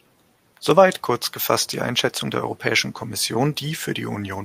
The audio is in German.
Soweit kurz gefasst die Einschätzung der Europäischen Kommission, die für die Union